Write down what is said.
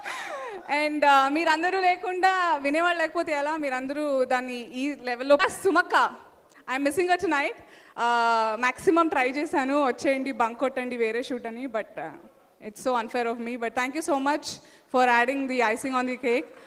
and మీరందరూ లేకుండా వినేవాళ్ళు లేకపోతే ఎలా మీరందరూ దాన్ని ఈ లెవెల్లో plus Sumakka I'm missing a tonight maximum try చేశాను వచ్చేయండి బంక్ కొట్టండి వేరే షూట్ అని but it's so unfair of me but thank you so much for adding the icing on the cake